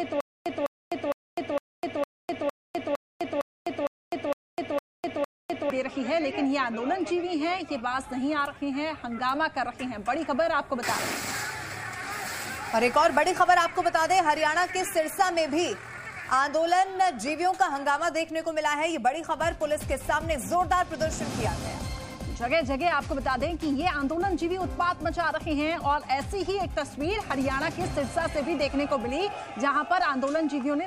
दे रही है लेकिन ये आंदोलन जीवी हैं ये बाज नहीं आ रहे हैं हंगामा कर रहे हैं बड़ी खबर आपको बता रहे और एक और बड़ी खबर आपको बता दें हरियाणा के सिरसा में भी आंदोलन जीवियों का हंगामा देखने को मिला है ये बड़ी खबर पुलिस के सामने जोरदार प्रदर्शन किया गया जगह जगह आपको बता दें कि ये आंदोलन जीवी उत्पात मचा रहे हैं और ऐसी ही एक तस्वीर हरियाणा के सिरसा से भी देखने को मिली जहां पर आंदोलन जीवियों ने